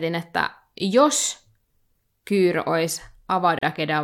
että jos Kyyr olisi Avada Kedavrannut